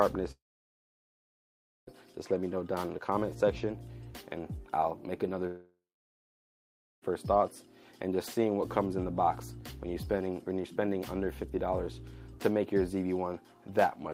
sharpness it. Just let me know down in the comment section and I'll make another first thoughts and just seeing what comes in the box when you're spending when you're spending under $50 to make your zv one that much